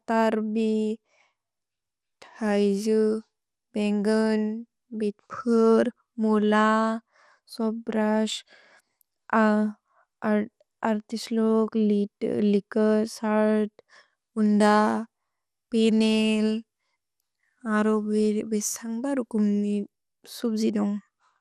सतर्बि, तैजु, बेन्गेन्, बित्पुर्, मुल, सोब्रस्, अर्तिस्लुक्, लित्, लिकुर्, सर्त्, बुन्द, पिनिल्, अरुबिर्, बेसन्ग्बर् रुकुम्नि सुब्जिदोन्ग्।